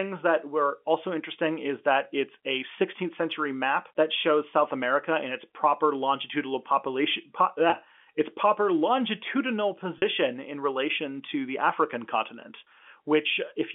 things that were also interesting is that it's a 16th century map that shows South America in its proper longitudinal population. Po- uh, its proper longitudinal position in relation to the African continent which if